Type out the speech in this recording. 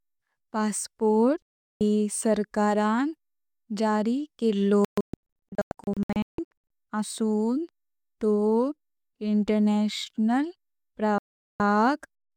पासपोर्ट सरकारान जारी केल्लो डॉक्युमेंट आसून तो आंतरराष्ट्रीय प्रवासाक